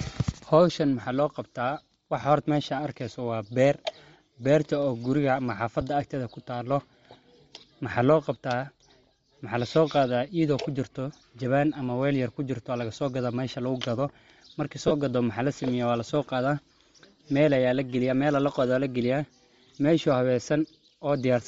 Hoshan maxaalo qabtaa waxa horta mesha aa arkeyso waa beer berta oo guriga ama xafada agtedha kutalo maxaa li qabta maxaa lasoqadha idho weel yar kujirto ama lasogadha marki lasogadho meel aya laqodha oo la galiya mesha oo habesan oo diyar